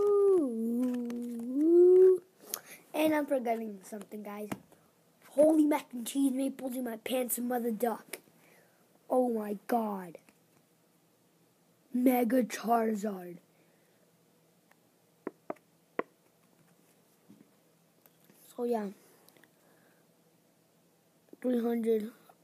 And I'm forgetting something, guys. Holy mac and cheese maples in my pants and mother duck. Oh my god. Mega Charizard. So yeah. 300.